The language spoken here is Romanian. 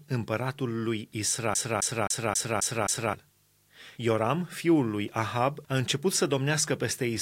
împăratul lui Israel. Ioram, fiul lui Ahab, a început să domnească peste